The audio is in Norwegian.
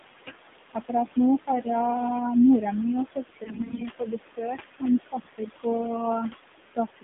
Akkurat nå har jeg mora mi og søstera mi på besøk som passer på dattera